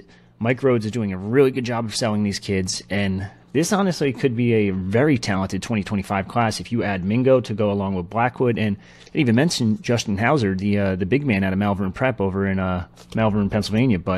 Mike Rhoades is doing a really good job of selling these kids, and this honestly could be a very talented 2025 class if you add Mingo to go along with Blackwood, and even mentioned Justin Hauser, the uh, the big man out of Malvern Prep over in uh, Malvern, Pennsylvania, but